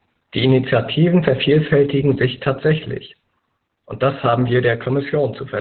Die Initiativen vervielfältigen sich tatsächlich, und das haben wir der Kommission zu